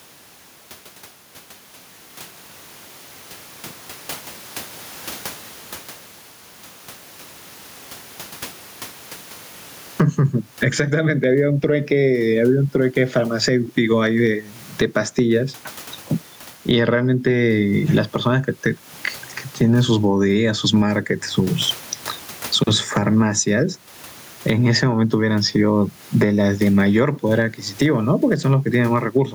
exactamente, había un trueque, había un trueque farmacéutico ahí de, de pastillas Y realmente las personas que, te- que tienen sus bodegas, sus markets, sus, sus farmacias, en ese momento hubieran sido de las de mayor poder adquisitivo, ¿no? Porque son los que tienen más recursos.